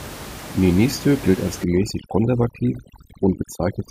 Niinistö gilt als gemäßigt-konservativ und bezeichnet sich